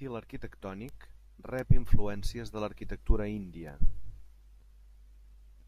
arquitectònic rep influències de l'arquitectura índia.